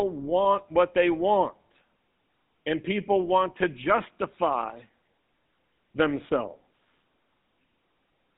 want what they want, and people want to justify themselves.